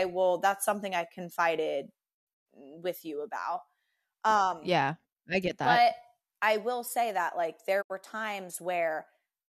well, that's something I confided with you about. Um, yeah, I get that. But I will say that like there were times where